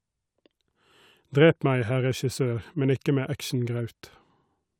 Drep meg, herr regissør, men ikke med actiongraut.